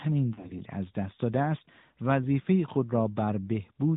همین دلیل از دست داده است وظیفه خود را بر بهبود